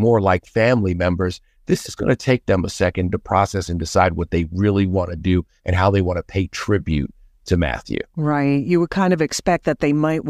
more like family members, this is going to take them a second to process and decide what they really want to do and how they want to pay tribute to Matthew. Right. You would kind of expect that they might